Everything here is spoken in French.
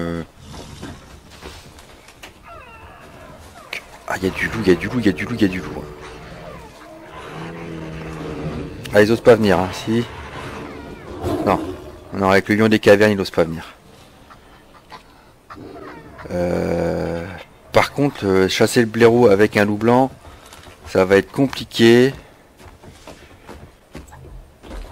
Ah, il y a du loup, il y a du loup, il y a du loup, il y a du loup. Hein. Ah, ils osent pas venir, hein, si. Non, avec le lion des cavernes, il n'ose pas venir. Euh, par contre, euh, chasser le blaireau avec un loup blanc, ça va être compliqué.